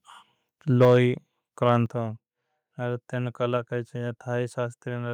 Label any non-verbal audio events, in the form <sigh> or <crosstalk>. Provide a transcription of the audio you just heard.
<hesitation> लोई क्रांत छे कला कहें जए थाइ शास्त्रिन